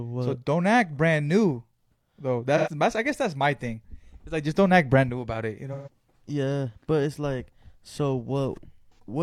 what? so don't act brand new, though. That's the best. I guess that's my thing. It's like just don't act brand new about it, you know. Yeah, but it's like, so what? What